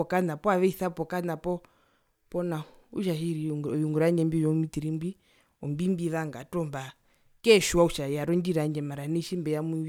kana poo aaveisapo kana poo po nao okutja tjiri oviungura vyandje imbi vyoumitiri mbi ombimbivanga toho mbaa keetjiwa kutja yari ondjira yandje mara nai tjimbeya muvyo